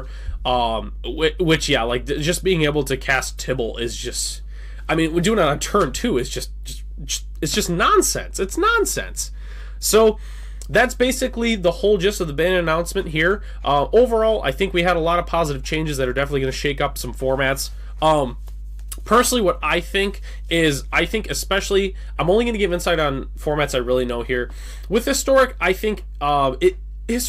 Um, which yeah, like just being able to cast Tibalt is just. I mean, doing it on turn two is just just it's just nonsense. It's nonsense. So that's basically the whole gist of the ban announcement here. Uh, overall, I think we had a lot of positive changes that are definitely going to shake up some formats. Um, personally, what I think is, I think especially, I'm only going to give insight on formats I really know here. With historic, I think uh, it